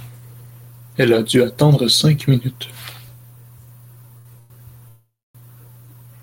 Elle a du attendre cinq minutes.